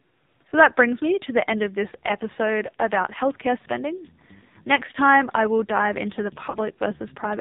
So that brings me to the end of this episode about healthcare spending. Next time, I will dive into the public versus private